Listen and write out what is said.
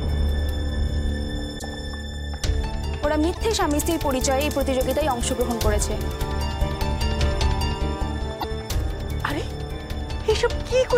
ওরা মিথ্যে স্বামী স্ত্রীর পরিচয়ে এই প্রতিযোগিতায় অংশগ্রহণ করেছে এসব কি